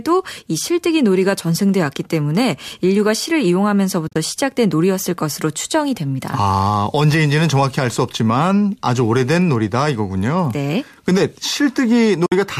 이실득이 놀이가 전승되어 왔기 때문에 인류가 시를 이용하면서부터 시작된 놀이였을 것으로 추정이 됩니다. 아, 언제인지는 정확히 알 수 없지만 아주 오래된 놀이다 이거군요. 네. 근데 실득이 놀이가